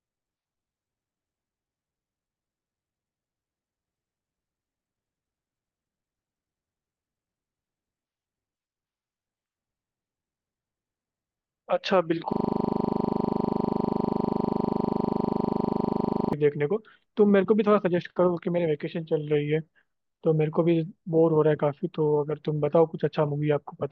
अच्छा बिल्कुल देखने को तुम मेरे को भी थोड़ा सजेस्ट करो क्योंकि मेरी वेकेशन चल रही है तो मेरे को भी बोर हो रहा है काफ़ी तो अगर तुम बताओ कुछ अच्छा मूवी आपको पता